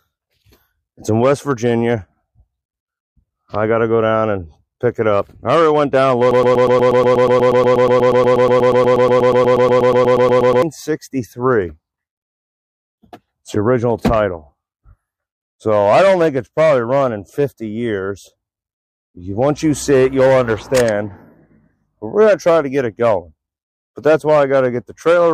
It's in West Virginia. I got to go down and pick it up. I already went down, looked, 1963. It's the original title. So I don't think it's probably run in 50 years. Once you see it, you'll understand. But we're going to try to get it going. But that's why I got to get the trailer